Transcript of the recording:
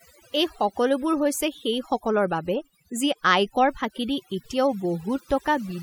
এই সকলোবোৰ হৈছে সেইসকলৰ বাবে যি আয়কৰ ফাঁকি দি এতিয়াও বহুত টকা